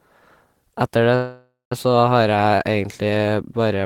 Etter det så har jeg egentlig bare